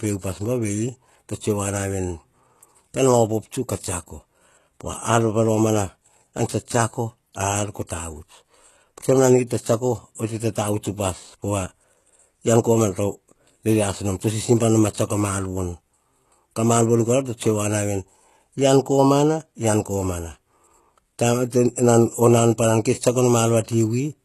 pe upas, to tsoe voana veni. Kan va opop tsuk ka tsiako, po ar pa romana, ean tsa tsiako ar ko tavuts. Taim nan kita tsiako, oyia tsa kita tavuts upas. Pova, ean komana to rereats nom, to sisiba nom pa tsiako a ma ar vori. Ka ma ar vori kora, to tsoe voa na veni, ean komana, ean komana po nan, nom kes tsiako nom, a ar vati vui,